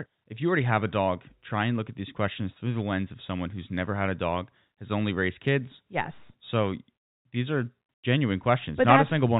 If you already have a dog, try and look at these questions through the lens of someone who's never had a dog, has only raised kids. Yes. So these are genuine questions. But Not a single one